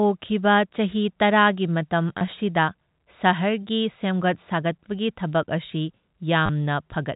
ꯍꯣꯈꯤꯕ ꯆꯍꯤ ꯇꯔꯥꯒꯤ ꯃꯇꯝ ꯑꯁꯤꯗ ꯁꯍꯔꯒꯤ ꯁꯦꯝꯒꯠ ꯁꯥꯒꯠꯄꯒꯤ ꯊꯕꯛ ꯑꯁꯤ ꯌꯥꯝꯅ